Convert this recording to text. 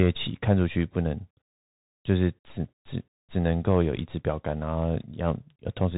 齐，看出去不能就是只只。只能够有一支标杆，然后要同时